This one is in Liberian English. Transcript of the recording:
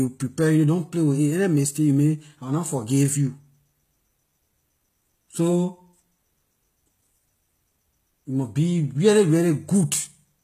you preparing it don't play with it any mistake you make I will not forgive you, so you mon be really really good,